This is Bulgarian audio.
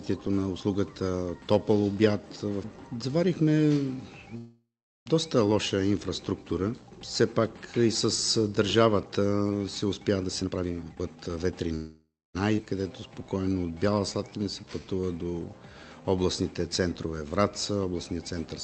на услугата топъл обяд. Заварихме доста лоша инфраструктура. Все пак и с държавата се успя да се направи път В-13, където спокойно от Бяла Слатина се пътува до областните центрове Враца, областния център